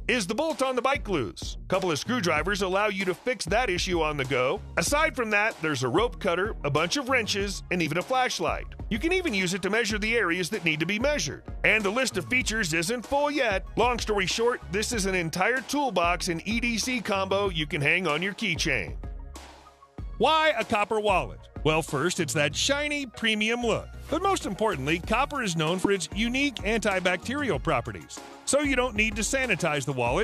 Is the bolt on the bike loose? A Couple of screwdrivers allow you to fix that issue on the go. Aside from that, there's a rope cutter, a bunch of wrenches, and even a flashlight. You can even use it to measure the areas that need to be measured. And the list of features isn't full yet. Long story short, this is an entire toolbox and EDC combo you can hang on your keychain. Why a copper wallet? Well, first, it's that shiny premium look. But most importantly, copper is known for its unique antibacterial properties. So you don't need to sanitize the wallet,